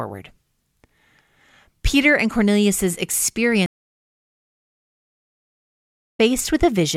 forward. Peter and Cornelius's experience faced with a vision